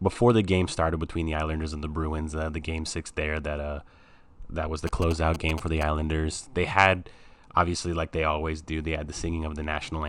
before the game started between the Islanders and the Bruins. Uh, the game six there that uh that was the closeout game for the Islanders. They had obviously like they always do. They had the singing of the national